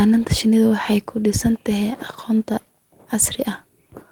Xannaanada shinnidu waxay ku dhisan tahay aqoonta casriga ah.